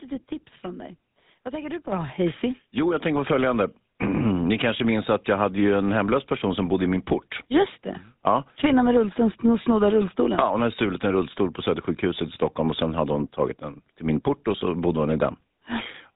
litet tips från mig. Vad tänker du på då, Hazy? Jo, jag tänker på följande. Ni kanske minns att jag hade ju en hemlös person som bodde i min port. Just det. Ja. Kvinnan med rullstolen, som snodda rullstolen. Ja, hon hade stulit en rullstol på Södersjukhuset i Stockholm och sen hade hon tagit den till min port och så bodde hon i den.